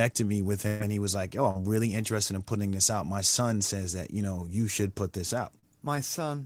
connected me with him and he was like oh i'm really interested in putting this out my son says that you know you should put this out my son